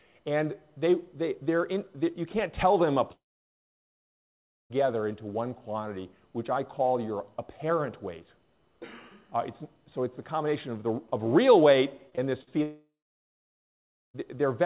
And they, they, they're in, they, you can't tell them apart. together into one quantity, which I call your apparent weight. Uh, it's, so it's the combination of, the, of real weight and this feeling they're